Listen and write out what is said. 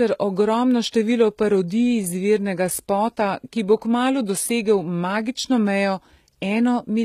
ogromno število parodij izvirnega spota, ki bo kmalu dosegel magično mejo eno